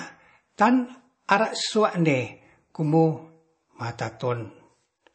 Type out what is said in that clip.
tan ara sua'ne kumu mataton